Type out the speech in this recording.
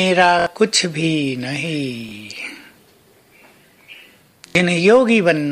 मेरा कुछ भी नहीं जिन्हें योगी बनना